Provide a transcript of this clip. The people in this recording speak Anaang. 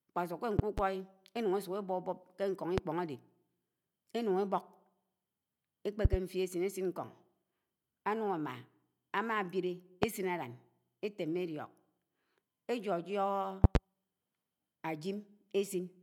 kpasúkke ñkukwo̱y enũn ése ebobo̱b k̄e ñko̱n lkpo̱ng ãde enun ébók, èkpeke ñfin esin, ésin nkón, anun áma, ámábilé ésin ãlan etémé éliok, ejo̱jio̱g ãjim edin